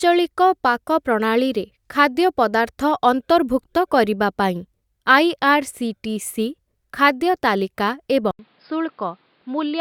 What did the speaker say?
ଆଞ୍ଚଳିକ ପାକ ପ୍ରଣାଳୀରେ ଖାଦ୍ୟପଦାର୍ଥ ଅନ୍ତର୍ଭୁକ୍ତ କରିବାପାଇଁ ଆଇ.ଆର୍‌.ସି.ଟି.ସି. ଖାଦ୍ୟ ତାଲିକା ଏବଂ ଶୁଳ୍କ